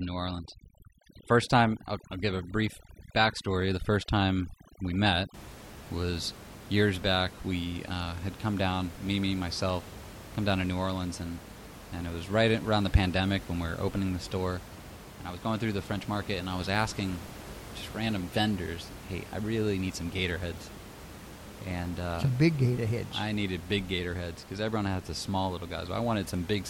New Orleans. First time, I'll, I'll give a brief backstory. The first time we met was years back. We uh, had come down, Mimi, myself, come down to New Orleans and – and it was right around the pandemic when we were opening the store. And I was going through the French market and I was asking just random vendors, "Hey, I really need some gator heads." And uh, some big gator heads. I needed big gator heads because everyone has the small little guys. But I wanted some big